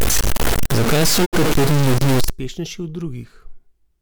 Zakaj so nekateri ljudje uspešnejši od drugih?